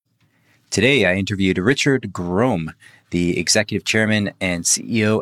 Today, I interviewed Richard Groome, the executive chairman and CEO